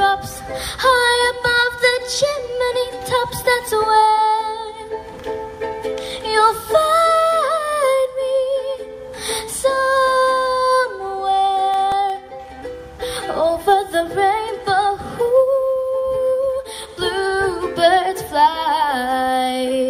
drops. I the rainbow bluebirds fly